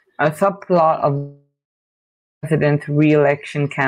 A subplot of President's re-election